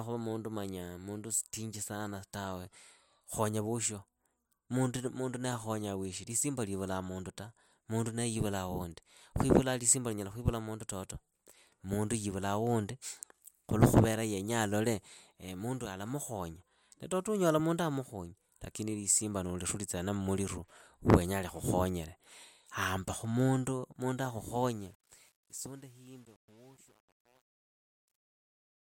khuva mundu stinji sana tawe, khonya voosho. mundu naakhonyaa weshe, lisimba liivulaa mundu ta, mundu nee yivulaa wundi, khu iwe ulaa lisimba linyala khuivula mundu toto. mundu yivulaa wundi khulwa yenyaa alole munduyu alamukhonya, na toto unyola mundu amukhonyi, lakini lisimba niulirulitse hena mmuliru wa wenyaa likhukhonyele. Hamba khu mundu akhukhonye, isunde himbi khu woosho akhukhonye, isunde himbi